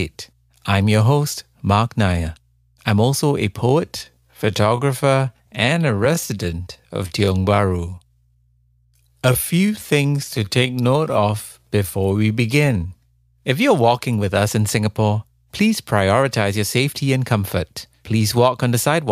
estate. I'm your host, Marc Nair. I'm also a poet, photographer, and a resident of Tiong Bahru. A few things to take note of before we begin. If you're walking with us in Singapore, please prioritize your safety and comfort. Please walk on the sidewalks